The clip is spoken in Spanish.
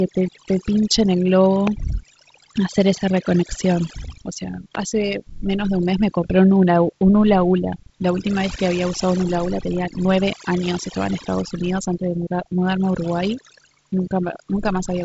que te, pinchen el globo, hacer esa reconexión. O sea, hace menos de un mes me compré un hula, hula, La última vez que había usado un hula hula tenía nueve años. Estaba en Estados Unidos antes de mudarme a Uruguay. Nunca, nunca más había